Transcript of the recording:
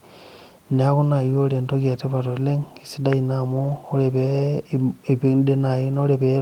neeeku naaji ore entoki etipat oleng eisidai amu ore pee peindip naaji naa ore pee